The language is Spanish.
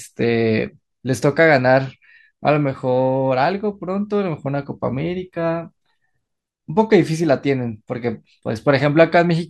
este les toca ganar a lo mejor algo pronto, a lo mejor una Copa América. Un poco difícil la tienen, porque pues por ejemplo acá en